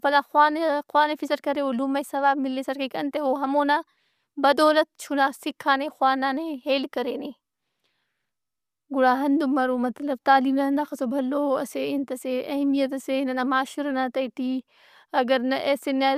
پدا پڑا خوانے، خوانفسٹ کرے گڑا لمہ ئے ثواب ملسٹ کیک۔ انتئے او ہمونا بدولت چنا سکھانے، خوانانے، ہیل کرینے۔ گڑا ہندن مرو مطلب تعلیم نا ہنداخسو بھلو اسہ انت ئسے اہیمیت ئس اے ننا معاشرہ نا تہٹی اگر اسہ